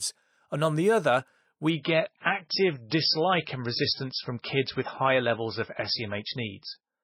and on the other, we get active dislike and resistance from kids with higher levels of SEMH needs.